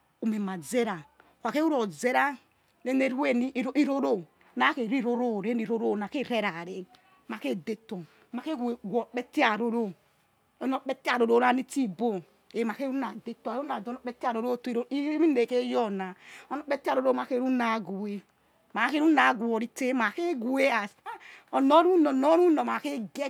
who meh ma zerah who khakhe ruror zerah iroro ra khe ri roro re heni roro ha khe weh okpeti aroro oni okpeti aroro nitsi igbo ma khe runa detor aruna due oni okpeti aroro nistsi igbo iru emi na ekheyoe na oni okpeti aroro ma keh ru na weh hakh akhe ru na worite ma khe weh a ona oru na ona oru na ma khe gie